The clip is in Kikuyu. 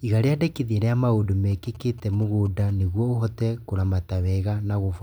Iga rĩandĩkithia rĩa maũndũ mekĩkĩte mũgũnda nĩguo ũhote kũramata wega na